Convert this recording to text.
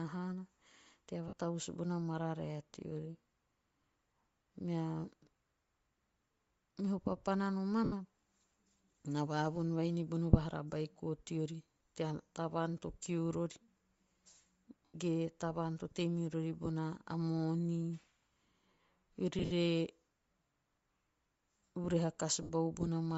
haana. tea va tavus bona mararae teori. Mea meho papana nomaua. na vavon vai nibono vahara beiko teori tea tavaan to kiu rori. ge a tavaan to tei mirori bona a moni. eori re vuhare kas bau kou bona